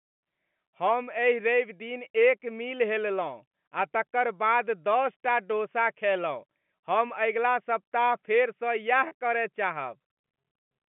हम एहि रविदिन एक मील हेललहुँ आ तकर बाद दशटा डोसा खयलहुँ। हम अगिला सप्ताह फेरसँ यैह करय चाहब।